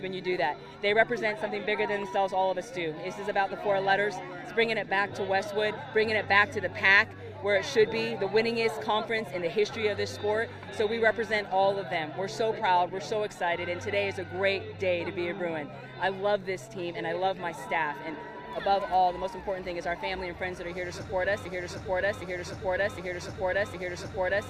when you do that. They represent something bigger than themselves, all of us do. This is about the four letters, it's bringing it back to Westwood, bringing it back to the Pac, where it should be, the winningest conference in the history of this sport. So we represent all of them. We're so proud, we're so excited, and today is a great day to be a Bruin. I love this team and I love my staff. And above all, the most important thing is our family and friends that are here to support us.